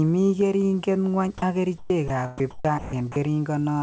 Kimii keringet ngwony ak kerichek ab kipkaa eng keringenoto